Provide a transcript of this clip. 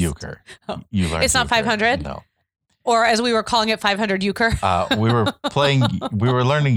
euchre. oh. You learned it's not 500? No. Or as we were calling it, 500 euchre. uh, we were playing, we were learning